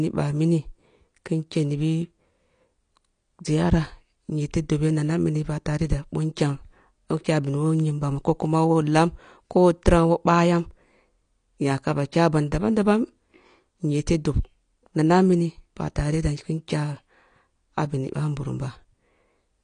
who ba mini kin kenni bi ziyara, in yeteh doben nana mini ba tereh da boh nkyam boh nkya a bini who nyimbam ko kuma who kam, ko tiram ko ye bayam inyaka ba kyaban daban daban inyefeh dob nana mini ba tareh da kin kya a bini bambwum ba